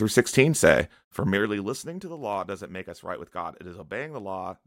through 16 say, For merely listening to the law doesn't make us right with God. It is obeying the law